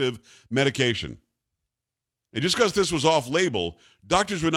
medication. And just because this was off label, doctors would